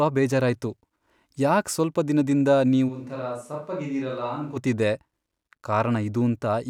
ಬೇಜಾರಾಯ್ತು. ಯಾಕ್ ಸ್ವಲ್ಪ ದಿನದಿಂದ ನೀವ್ ಒಂಥರ ಸಪ್ಪಗಿದೀರಲ ಅನ್ಕೋತಿದ್ದೆ, ಕಾರಣ ಇದೂಂತ